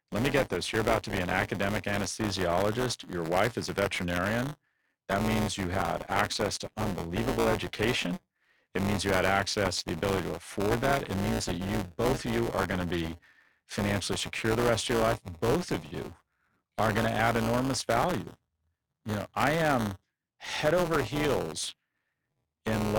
Let me get this. You're about to be an academic anesthesiologist. Your wife is a veterinarian. That means you had access to unbelievable education. It means you had access to the ability to afford that. It means that you, both of you, are going to be financially secure the rest of your life. Both of you are going to add enormous value. You know, I am head over heels in